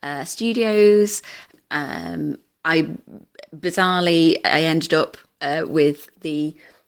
uh, Studios. Um, I bizarrely I ended up uh, with the